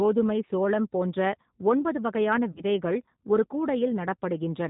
கோதுமை, சோளம் போன்ற ஒன்பது வகையான விதைகள் ஒரு கூடையில் நடப்படுகின்றன.